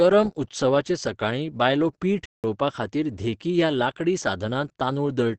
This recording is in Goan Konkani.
करम उत्सवाचे सकाळीं बायलो पीठ मेळोवपा खातीर धेकी ह्या लांकडी साधनांत तांदूळ दळटात.